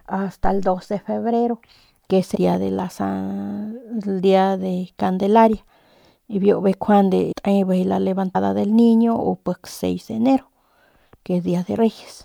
asta el dos de febrero que es dia de la san el dia de candelaria y biu bijiy njuande te bijiy la lebantada del niño o pik 6 de enero que dia de reyes.